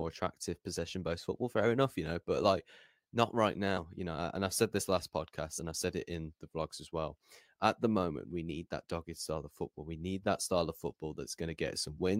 attractive possession-based football. Fair enough, you know, but like not right now you know and i've said this last podcast and i've said it in the vlogs as well at the moment we need that dogged style of football we need that style of football that's going to get some wins